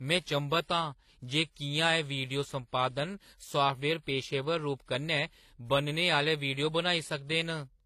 में चंभत आं जे किʼयां एह् वीडियो संपादन साफ्टवेयर पेशेवर रूप कन्नै बनने आह्‌ले वीडियो बनाई सकदा ऐ।